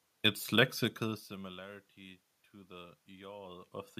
Its lexical similarity to the "y'all" of the